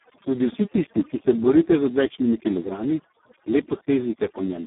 Tudi vsi tisti, ki se borite z odvečnimi kilogrami, le posezite po njem.